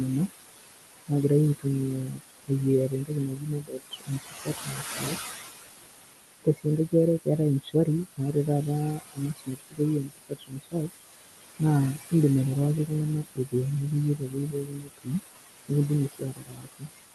ena nagirae aitumia entoki naji mobile mpesa transfers, ore entoki eare naa keetae mshwari aa ore taata matushukuyo mpesa transfers naa indim aterewaki iltunganak iropiyiani tewueji akeyie nitii